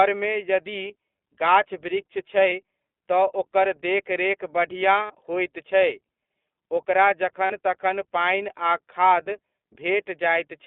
घरमे यदि गाछ वृक्ष छै, तऽ ओकर देखरेख बढ़िआँ होइत छै, ओकरा जखन तखन पानि आ खाद भेट जाइत